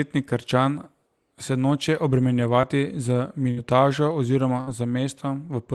Krčan se noče obremenjevati z minutažo oziroma z mestom v